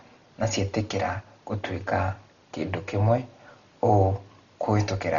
na cietĩkĩra gũtuĩka kĩndũ kĩmwe, ũũ kũhĩtũkĩra